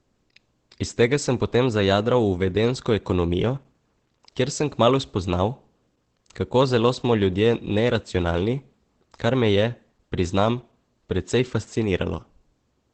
Iz tega sem potem zajadral v vedenjsko ekonomijo, kjer sem kmalu spoznal, kako zelo smo ljudje neracionalni, kar me je, priznam, precej fasciniralo.